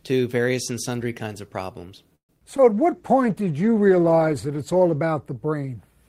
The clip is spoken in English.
to various and sundry kinds of problems. So, at what point did you realize that it's all about the brain?